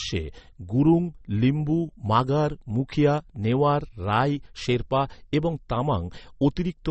গুরুং, লিম্বু, মাগার, মুখিয়া, নেওয়ার, রাই, শেরপা এবং তামাং অতিরিক্ত